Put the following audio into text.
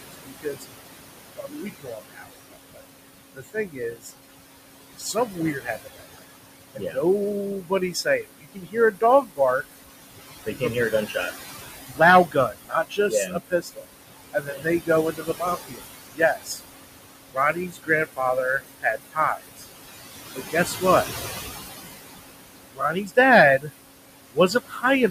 because i mean we can go on for hours about but the thing is something weird happened that night and yeah. nobody's saying it you can hear a dog bark but you can't hear a gunshot loud gun not just yeah. a pistol and then they go into the mafia yes ronnie's grandfather had ties but guess what Ronnie's dad wasn't high